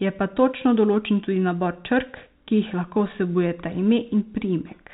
Je pa točno določen tudi nabor črk, ki jih lahko vsebujeta ime in priimek.